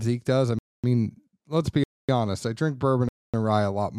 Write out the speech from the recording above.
Zeke does. I mean, let's be honest, I drink bourbon and rye a lot